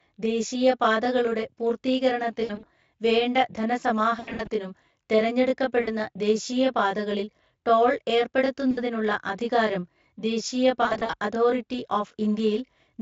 ദേശീയ പാതകളുടെ പൂർത്തീകരണത്തിനും വേണ്ട ധനസമാഹരണത്തിനും തെരഞ്ഞെടുക്കപ്പെടുന്ന ദേശീയപാതകളില്‍ ടോള്‍ ഏര്‍പ്പെടുത്തുന്നതിനുള്ള അധികാരം ദേശീയപാത അതോറിറ്റി ഓഫ് ഇന്ത്യയില്‍